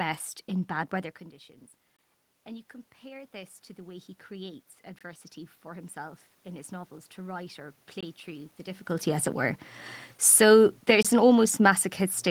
best in bad weather conditions. And you compare this to the way he creates adversity for himself in his novels to write or play through the difficulty, as it were. So there's an almost masochistic